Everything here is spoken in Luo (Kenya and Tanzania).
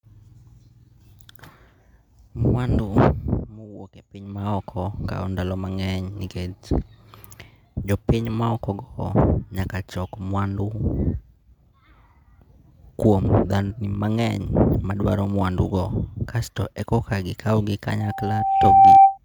Mwandu ma owuok e piny ma oko kao ndalo mange'ny nikech jopiny maokogo nyaka chok mwandu kuom dhandni mange'ny madwaro mwandugo kasto e koka gikaugi kanyakla to gi